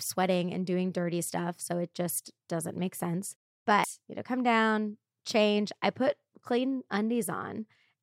sweating and doing dirty stuff, so it just doesn't make sense. But, you know, come down, change. I put clean undies on